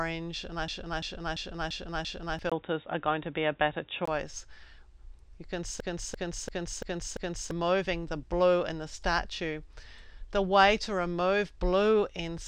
orange and I filters are going to be a better choice. You can see removing the blue in the statue the way to remove blue in